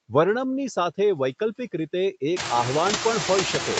વર્ણમની સાથે વૈકલ્પિક રીતે એક આહ્વવાન પણ હોઈ શકે.